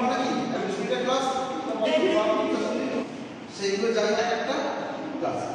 মানে কি চল্লিশ মিনিটের ক্লাস মিনিট সেইগুলো যাই এক একটা